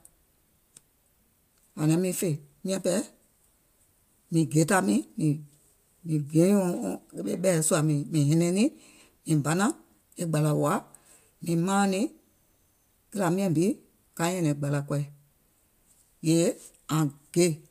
Mìŋ geetà niìŋ, mìŋ banàŋ e gbàlà wòa mìŋ maàŋ niŋ, kìlà miàŋ bi ka nyɛ̀nɛ̀ŋ gbàlà kɔ̀ì, àŋ gè,